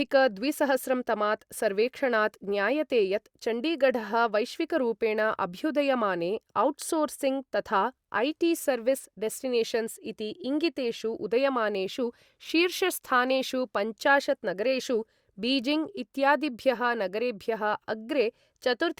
द्विसहस्रं तमात् सर्वेक्षणात् ज्ञायते यत् चण्डीगढः वैश्विकरूपेण अभ्युदयमाने औट्सोर्सिङ्ग् तथा ऐ.टी. सर्विस् डेस्टिनेशन्स् इति इङ्गितेषु उदयमानेषु शीर्षस्थानेषु पञ्चाशत् नगरेषु, बीजिंग् इत्यादिभ्यः नगरेभ्यः अग्रे, चतुर्थे